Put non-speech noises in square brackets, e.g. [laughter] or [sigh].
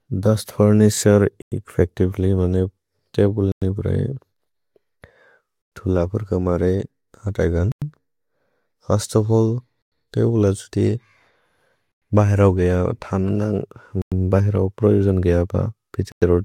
Dust furniture effectively मने तबुल् ने प्रए, [hesitation] धुलपुर् कमरे अतैगन्। फिर्स्त् ओफ् अल्ल्, [hesitation] तबुल जुति बहेरौ गय, [hesitation] थननन्ग् बहेरौ प्रोयुजन् गय प। पिछरोतु